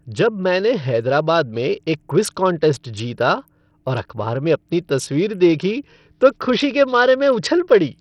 जब मैंने हैदराबाद में एक क्विज़ कॉन्टेस्ट जीता और अखबार में अपनी तस्वीर देखी तो खुशी के मारे मैं उछल पड़ी।